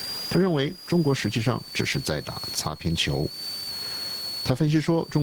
他认为中国实际上只是在打擦边球。他分析说，中